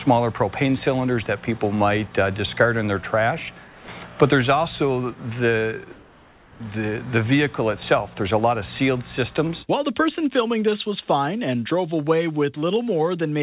smaller propane cylinders that people might uh, discard in their trash. But there's also the the, the vehicle itself. There's a lot of sealed systems. While the person filming this was fine and drove away with little more than